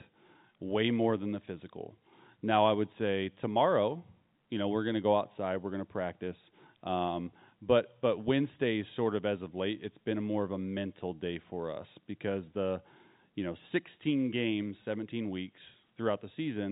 way more than the physical. Now, I would say tomorrow, you know, we're going to go outside, we're going to practice. Um, but but Wednesdays, sort of as of late, it's been a more of a mental day for us because the, you know, 16 games, 17 weeks throughout the season,